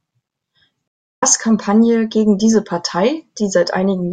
Hasskampagne gegen diese Partei, die seit einigen